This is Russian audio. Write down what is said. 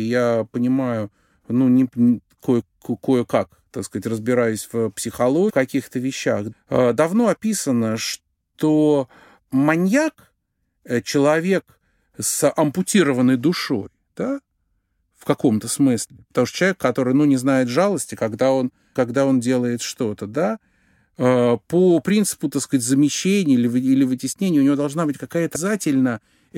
я понимаю, ну, не, не кое, кое-как, так сказать, разбираюсь в психологии каких-то вещах. А, давно описано, что маньяк, э, человек с ампутированной душой, да, в каком-то смысле, потому что человек, который, ну, не знает жалости, когда он, когда он делает что-то, да, Э, по принципу, так сказать, замещения или, или вытеснения у него должна быть какая-то обязательно